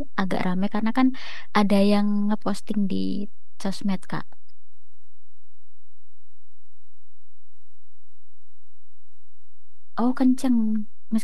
agak rame karena kan ada yang ngeposting di sosmed, Kak. Oh, kenceng.